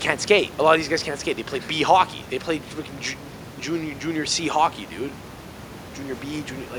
can't skate. A lot of these guys can't skate. They play B hockey. They play freaking junior junior C hockey, dude. Junior B, junior